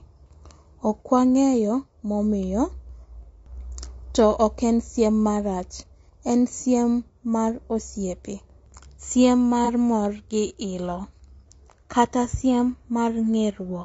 Ok wang'eyo momiyo to ok en siem marach en siem mar osipe siem mar mor gi ilo. Kata siem mar ng'e ruok.